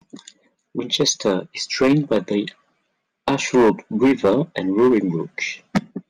Winchester is drained by the Ashuelot River and Roaring Brook.